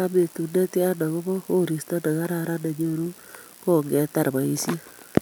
betut netya, agoba koristo negararan nenyoru kogetar boisiet